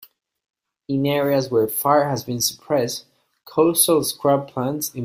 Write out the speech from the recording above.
In areas where fire has been suppressed, coastal scrub plants